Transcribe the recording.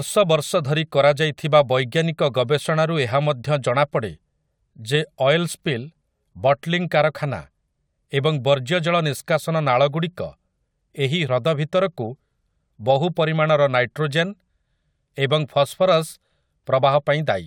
ବର୍ଷ ବର୍ଷ ଧରି କରାଯାଇଥିବା ବୈଜ୍ଞାନିକ ଗବେଷଣାରୁ ଏହା ମଧ୍ୟ ଜଣାପଡ଼େ ଯେ ଅୟେଲ୍ ସ୍ପିଲ୍, ବଟଲିଂ କାରଖାନା ଏବଂ ବର୍ଜ୍ୟଜଳ ନିଷ୍କାସନ ନାଳଗୁଡ଼ିକ ଏହି ହ୍ରଦ ଭିତରକୁ ବହୁ ପରିମାଣର ନାଇଟ୍ରୋଜେନ୍ ଏବଂ ଫସ୍‌ଫରସ୍ ପ୍ରବାହ ପାଇଁ ଦାୟୀ ।